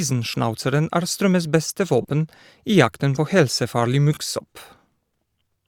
riesenschnauzeren er Strømmes beste våpen i jakten på helsefarlig muggsopp.